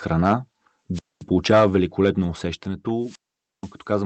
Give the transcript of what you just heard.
храна, получава великолепно усещането. Като казвам